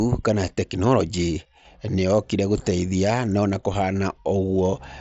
kana tekinoronjĩ nĩyokire gũteithia no ona kũhana ũguo